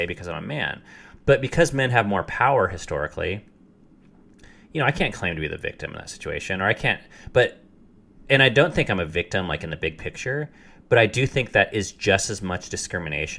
because I'm a man. But because men have more power historically, you know, I can't claim to be the victim in that situation, or I can't. But and I don't think I'm a victim, like in the big picture. But I do think that is just as much discrimination